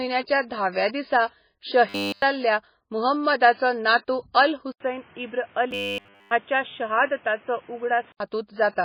म्हयन्याच्या धाव्या दिसा शहीद जाल्ल्या मुहंमदाचो नातू अल हुसैन इब्न अली हाच्या शहादताचो उगडास हातूंत जाता.